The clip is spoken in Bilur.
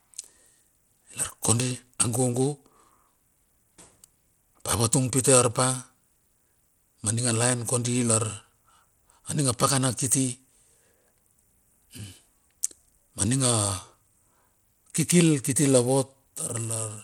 lar kondi a gugu ap a vatung pite arpa maning a laen kodi lar a ninga pakana kiti. Ma ning a kikil titi la vot. Tar lar